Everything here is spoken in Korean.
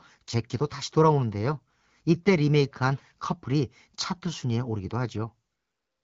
제키도 다시 돌아오는데요. 이때 리메이크한 커플이 차트 순위에 오르기도 하죠.